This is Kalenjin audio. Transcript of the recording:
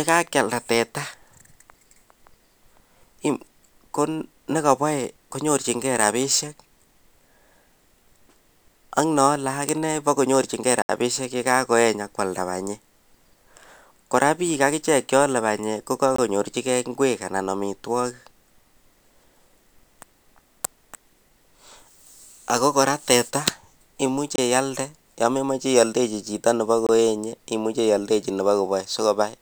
yegakyalda teta negoboe konyorchingee rabishek ak neole akinee bokonyorchingee rabishek yegakoeeny ak kwalda banyeek, kora biik ak ichek cheole banyeek kogagonyorchigee ingweek anan omitwogik, ago kora teta imuche iyalda yon memoche iyoldechi chito nebagoenye imuche iyoldechi chito nebagoboe sigobai